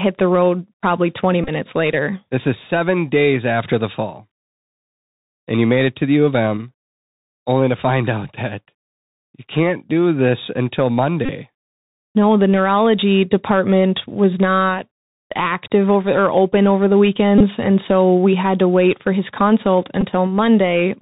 hit the road probably 20 minutes later. This is seven days after the fall. And you made it to the U of M only to find out that you can't do this until Monday. No, the neurology department was not active over or open over the weekends. And so we had to wait for his consult until Monday,